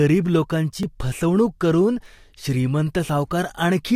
गरीब लोकांची फसवणूक करून श्रीमंत सावकार आणखीच